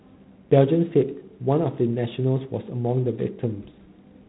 Belgium said one of its nationals was among the victims